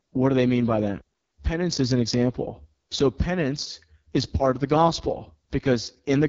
What do they mean by that? penance is an example. So penance is part of the gospel because in the